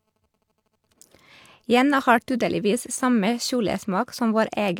Jenna har tydeligvis samme kjolesmak som vår